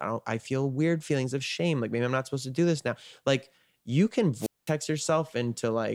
I don't I feel weird feelings of shame like maybe I'm not supposed to do this now. Like you can vortex yourself into like